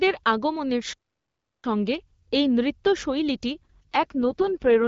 আগমনের সঙ্গে এই নৃত্যশৈলীটি এক নতুন প্রেরণা